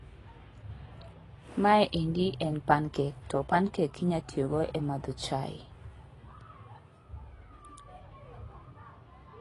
Maendi en pancake to pancake inya tiyogo e madho chai